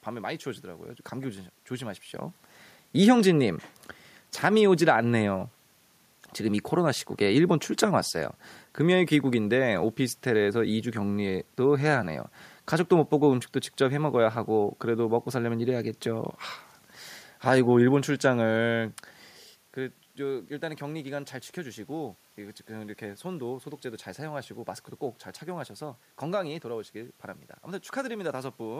밤에 많이 추워지더라고요. 감기 조심, 하십시오 이형진님, 잠이 오질 않네요. 지금 이 코로나 시국에 일본 출장 왔어요. 금요일 귀국인데 오피스텔에서 2주 격리도 해야 하네요. 가족도 못 보고 음식도 직접 해 먹어야 하고 그래도 먹고 살려면 일해야겠죠. 아이고 일본 출장을 그, 저, 일단은 격리 기간 잘 지켜주시고, 그, 그, 이렇게 손도, 소독제도 잘 사용하시고, 마스크도 꼭 잘 착용하셔서 건강히 돌아오시길 바랍니다. 아무튼 축하드립니다, 다섯 분.